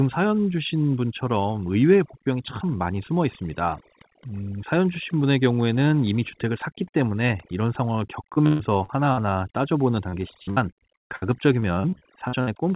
사연 주신 분처럼 의외의 복병이 참 많이 숨어 있습니다. 음, 사연 주신 분의 경우에는 이미 주택을 샀기 때문에 이런 상황을 겪으면서 하나하나 따져보는 단계시지만 가급적이면 사전에